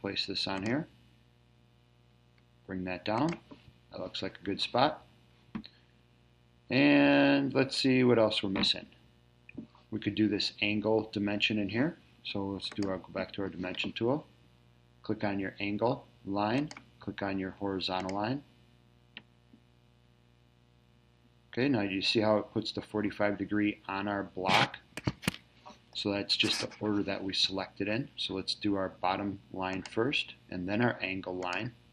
place this on here. Bring that down. That looks like a good spot. And let's see what else we're missing. We could do this angle dimension in here. So let's do our, go back to our dimension tool. Click on your angle line. Click on your horizontal line. Okay, now you see how it puts the 45 degree on our block. So that's just the order that we selected in. So let's do our bottom line first and then our angle line